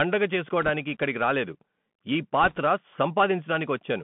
దండగ చేసుకోడానికి ఇక్కడికి రాలేదు! ఈ పాత్ర సంపాదించటానికి వచ్చాను.